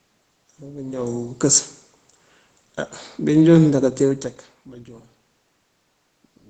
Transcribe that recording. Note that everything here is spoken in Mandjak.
pur ngúuñaw këënkës. Á bíindoo mbi kaka te ucak, banjáwu